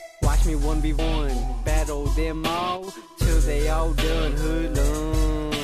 watch me 1v1 Battle them all till they all done hoodlum